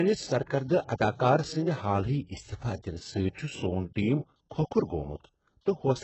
سرکردٕ اداکار سٕنٛد حالٕے استعفا دنہٕ سۭتۍ چھ سون ٹیم کھۄکھُر گومت تہ حوصلس